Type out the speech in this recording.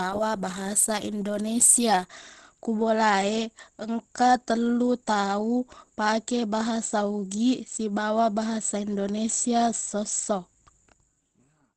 sibawa bahasa indonesia ku bola e engka tellu tau pake bahasa ugiq sibawa bahasa indonesia essosso